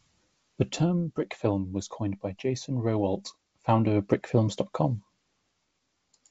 The term 'brick film' was coined by Jason Rowoldt, founder of Brickfilms.com.